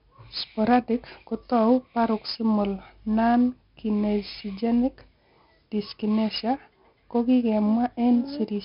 Sporadic kotau paroxysmal nonkinesigenic dyskinesia ko kikemwa eng' sirisyet.